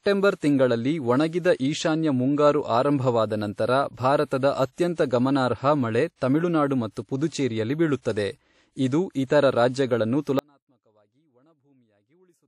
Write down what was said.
September ತಿಂಗಳಲ್ಲಿ ಒಣಗಿದ ಈಶಾನ್ಯ ಮುಂಗಾರು ಆರಂಭವಾದ ನಂತರ ಭಾರತದ ಅತ್ಯಂತ ಗಮನಾರ್ಹ ಮಳೆ ತಮಿಳುನಾಡು ಮತ್ತು ಪುದುಚೇರಿಯಲ್ಲಿ ಬೀಳುತ್ತದೆ, ಇದು ಇತರ ರಾಜ್ಯಗಳನ್ನು